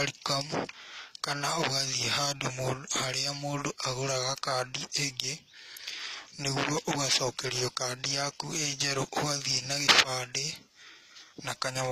Safaricom kana ũgathiĩ handũ harĩa mũndũ agũraga kandi ĩngĩ, nĩguo ũgacokerio kandi yaku ĩ njerũ, ũgathiĩ na gĩbandĩ na kanyamũ